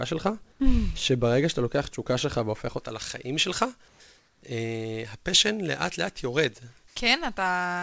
שלך, שברגע שאתה לוקח תשוקה שלך והופך אותה לחיים שלך, אה, הפשן לאט לאט יורד. כן? אתה,